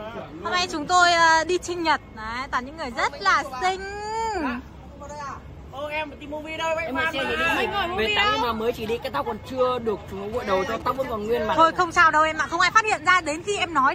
Hôm nay chúng tôi ờ, đi trinh nhật Đấy, toàn những người rất là xinh Ô em tìm movie đâu vậy mà Về tắm mà mới chỉ đi cái tóc còn chưa được chúng nó gội đầu cho tóc vẫn còn nguyên mà Thôi không sao đâu em ạ, không ai phát hiện ra đến khi em nói